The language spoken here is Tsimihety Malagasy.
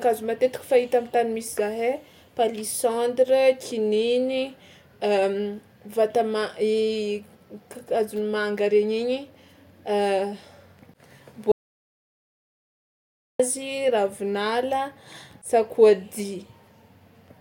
Kakazo matetiky fahita am'tany misy zahay: palissandre, kininy, vata ma- kakazon'ny manga regny igny, bois mokonazy, ravinala, sakoadia.